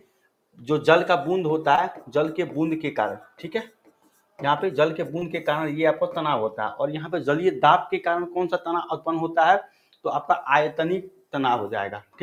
जो जल का बूंद होता है जल के बूंद के कारण ठीक है यहाँ पे जल के बूंद के कारण ये आपको तनाव होता है और यहाँ पे जलीय दाब के कारण कौन सा तनाव उत्पन्न होता है तो आपका आयतनिक तनाव हो जाएगा